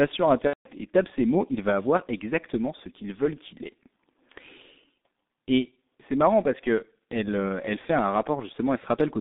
va sur internet et tape ces mots, il va avoir exactement ce qu'ils veulent qu'il ait. Et c'est marrant parce que euh, elle, fait un rapport justement, elle se rappelle qu'au